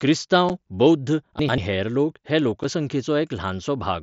क्रिस्तांव, बौध्द आनी हेर लोक हे लोकसंख्येचो एक ल्हानसो भाग.